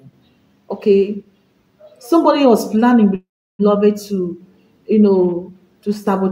Okay. Somebody was planning, beloved, to, you know, to sabotage